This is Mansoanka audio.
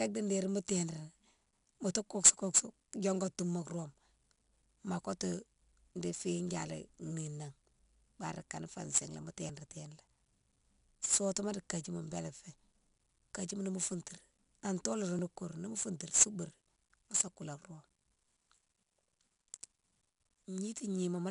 kadi déri mo tinni moto kouksou kouksou yongou an touma rome ma kotou déri fi yalé néhinan bare akane fé sigue lé mo tinni tinni lé. Sotouma di kadjima bélé fé, kadjima ni mo fountri anto lé younnou korou, ni mo fountrighi soubouri mosa koulé rome. Gnity gnima